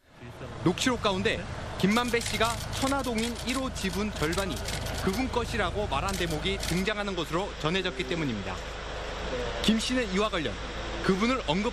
녹취록 가운데 김만배 씨가 천화동인 1호 지분 절반이 그분 것이라고 말한 대목이 등장하는 것으로 전해졌기 때문입니다. 김 씨는 이와 관련 그분을 언급한